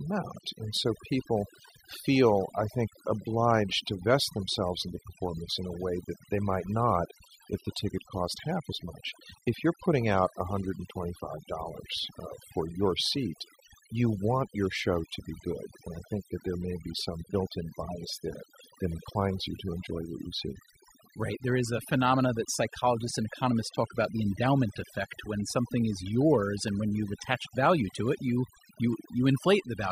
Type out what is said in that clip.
amount. And so people feel, I think, obliged to vest themselves in the performance in a way that they might not if the ticket cost half as much. If you're putting out $125 uh, for your seat, you want your show to be good. And I think that there may be some built in bias there that inclines you to enjoy what you see. Right. There is a phenomena that psychologists and economists talk about the endowment effect. When something is yours and when you've attached value to it, you you you inflate the value